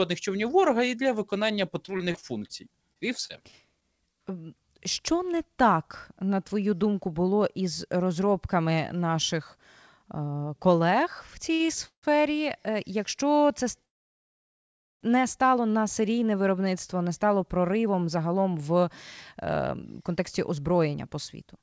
підводних човнів ворога і для виконання патрульних функцій. І все. Що не так, на твою думку, було із розробками наших Е, колег в цій сфері. Е, якщо це не стало на серійне виробництво, не стало проривом загалом в е, контексті озброєння по світу.